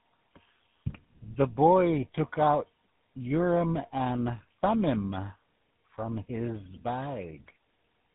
The boy took out Urim and Thummim from his bag.